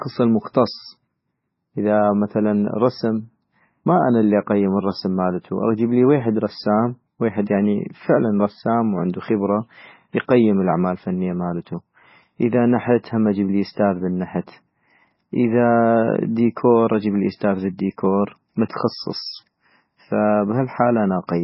المختص ، اذا مثلا رسم ما انا الي أقيم الرسم مالتو - اجيبلي ويحد رسام ويحد يعني فعلا رسام وعندو خبرة يقيم الاعمال الأعمال الفنية مالتو - اذا نحت هم اجيبلي استاذ بالنحت - اذا ديكور اجيبلي استاذ بالديكور متخصص بهالحالة أنا أقيم